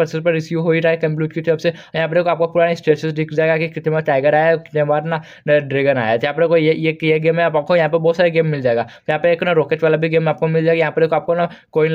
person पर receive हो ही रहा है कंप्यूटर की तरफ से यहाँ पर आपको पूरा स्टेटस दिख जाएगा कि कितने बार टाइगर आया कितने बार ना ड्रैगन आया था यहाँ पर ये ये गेम है आपको यहाँ पर बहुत सारे गेम मिल जाएगा यहाँ पर एक ना रॉकेट वाला भी गेम आपको मिल जाएगा यहाँ पर आपको ना कोइन